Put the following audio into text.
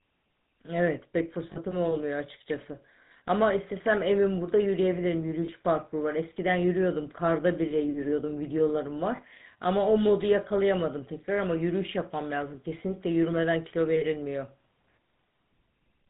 Evet, pek fırsatım olmuyor açıkçası. Ama istesem evim burada yürüyebilirim. Yürüyüş parkuru var. Eskiden yürüyordum. Karda bile yürüyordum. Videolarım var. Ama o modu yakalayamadım tekrar ama yürüyüş yapmam lazım. Kesinlikle yürümeden kilo verilmiyor.